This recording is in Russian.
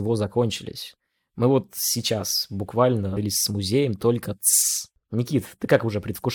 закончились. Мы вот сейчас буквально договорились с музеем, только... Никит, ты как уже предвкушаешь